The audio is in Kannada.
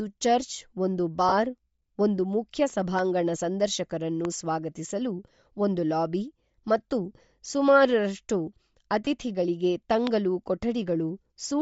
ಚರ್ಚ್ ಒಂದು ಬಾರ್ ಒಂದು ಮುಖ್ಯ ಸಭಾಂಗಣ ಸಂದರ್ಶಕರನ್ನು ಸ್ವಾಗತಿಸಲು ಒಂದು ಲಾಬಿ ಮತ್ತು ಸುಮಾರು ರಷ್ಟು ಅತಿಥಿಗಳಿಗೆ ತಂಗಲು ಕೊಠಡಿಗಳು